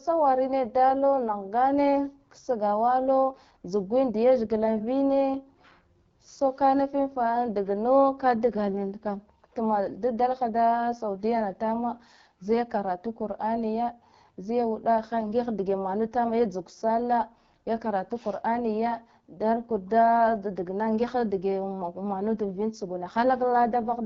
tsawarine dalo nah gane, sgawalo zugin da lethgla vine sukka nifine kwaran dagna ka dagala ina tam da dalaha da saudiyana tama zai yi karatu kuraniya zai wuɗahe ngih dage manud tamma ya jug sallah ya karatu kuraniya dala kurda dagna ngiha dage manuda vin tsugune halak lada bah